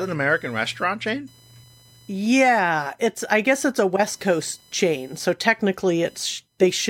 an American restaurant chain? Yeah, it's. I guess it's a West Coast chain, so technically, it's they